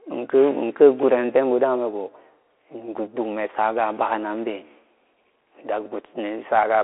ike ike goran penbudanego igudugme saga bagannanbe sagana